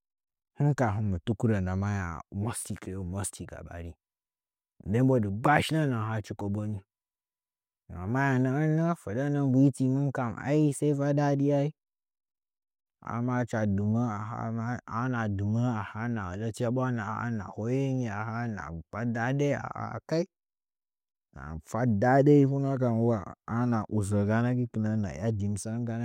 hɨnkan hɨn mɨ tukurə laa iməstichi iməstiga ɓarin nden bo digba shinə nə’ə haachi kobo nii nggan maya nəꞌ nə fədə mbulitimɨn ai sai fa dadi amaa hɨcha dɨmə’ə a na dɨmə’ə əꞌ tyaɓwa ləingi a ha’a hɨna fa daɗei, aha’a kai a hɨn mɨ fa dadei hunəkam ula hɨna udzə hɨna ‘ya dimsən